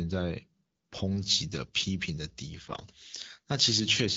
在抨击的批评的地方。那其实确实